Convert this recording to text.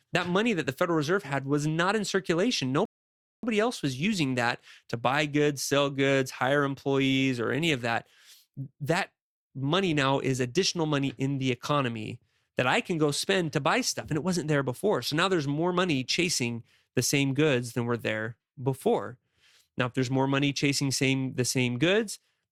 that money that the Federal Reserve had was not in circulation. Nobody else was using that to buy goods, sell goods, hire employees, or any of that. That money now is additional money in the economy that I can go spend to buy stuff. And it wasn't there before. So now there's more money chasing the same goods than were there before. Now, if there's more money chasing same the same goods,